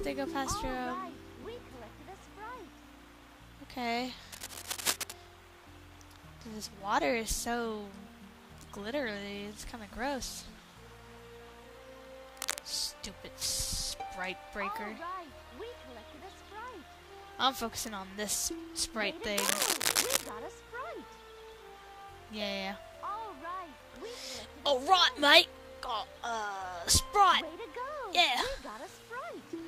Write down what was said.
they go past your. Um... Okay. This water is so glittery. It's kind of gross. Stupid sprite breaker. I'm focusing on this sprite thing. We got a sprite. Yeah. All right, mate. Got a sprite. Yeah.